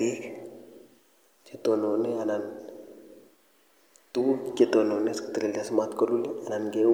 chetonone anan tuguk chetonone simatkolulio anan